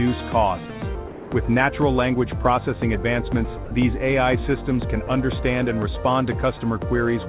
reduce costs. With natural language processing advancements, these AI systems can understand and respond to customer queries